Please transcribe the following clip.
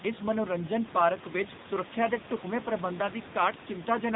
ਇਸ ਮਨੋਰੰਜਨ ਪਾਰਕ ਵਿੱਚ ਸੁਰੱਖਿਆ ਦੇ ਢੁੱਕਵੇਂ ਪ੍ਰਬੰਧਾਂ ਦੀ ਘਾਟ ਚਿੰਤਾਜਨਕ